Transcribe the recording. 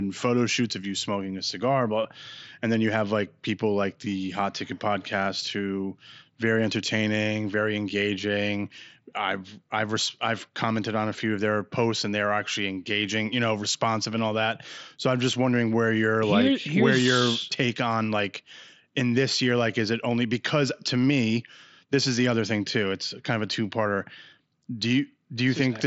and photo shoots of you smoking a cigar but and then you have like people like the hot ticket podcast who very entertaining, very engaging. I've I've res- I've commented on a few of their posts and they're actually engaging, you know, responsive and all that. So I'm just wondering where your like where your take on like in this year like is it only because to me this is the other thing too. It's kind of a two-parter. Do you do you think the